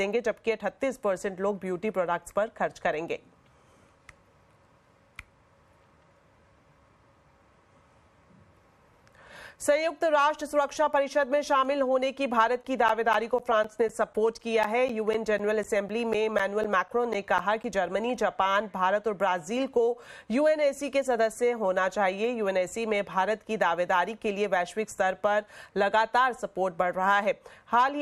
जबकि अठतीस परसेंट लोग ब्यूटी प्रोडक्ट्स पर खर्च करेंगे संयुक्त राष्ट्र सुरक्षा परिषद में शामिल होने की भारत की दावेदारी को फ्रांस ने सपोर्ट किया है यूएन जनरल असेंबली में मैनुअल मैक्रोन ने कहा कि जर्मनी जापान भारत और ब्राजील को यूएनएसी के सदस्य होना चाहिए यूएनएसी में भारत की दावेदारी के लिए वैश्विक स्तर पर लगातार सपोर्ट बढ़ रहा है हाल ही